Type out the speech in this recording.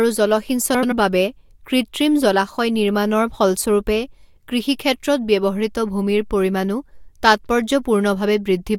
আৰু জলসিঞ্চনৰ বাবে কৃত্ৰিম জলাশয় নিৰ্মাণৰ ফলস্বৰূপে কৃষিক্ষেত্ৰত ব্যৱহৃত ভূমিৰ পৰিমাণো তাৎপৰ্য্যপূৰ্ণভাৱে বৃদ্ধি